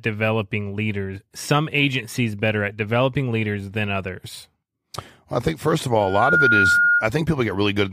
developing leaders? Some agencies better at developing leaders than others. Well, I think first of all, a lot of it is I think people get really good at